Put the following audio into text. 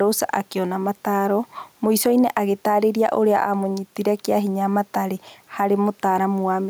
Rosa akĩona mataro, mũicoinĩ agĩtariria ũrĩa amũnyiti kĩahinya matariĩ harĩ mũtaramu wa